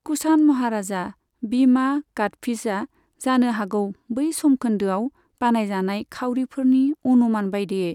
कुषाण महाराजा, बीमा कादफीजआ जानो हागौ बै समखोन्दोआव बानायजानाय खाउरिफोरनि अनुमान बायदियै